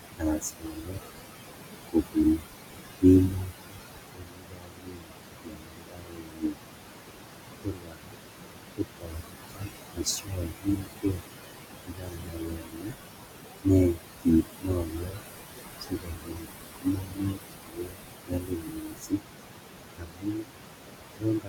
asenet kobun minutik chekikamin en imbarenyun akor koraa kotoreton oshokilge ak anai ole nekit noyoe sikobit komonyorjigee nyalil missing', amun yon